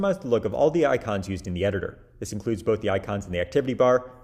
the look of all the icons used in the editor. This includes both the icons in the activity bar,